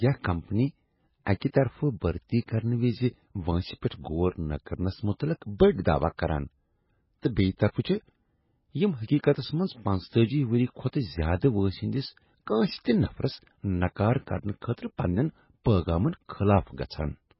کمپنیہٕ اکہ طرفہٕ بھرتی کرنہٕ وز وٲنٛسہ پیٹھ غور نہٕ کرنس متعلق بٔڑۍ دعوٕ کران تہٕ بیٚیہ طرفہٕ چھےٚ یمہٕ حقیقتس منٛز پنژتأجی ؤری کھۄتہٕ زیٛادٕ وٲنٛسہ ہٕنٛدس کٲنٛسہ تہ نفرس نکار کرنہٕ خٲطرٕ پنٛنین پیغامن خلاف گژھان